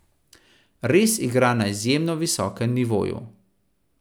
Res igra na izjemno visokem nivoju.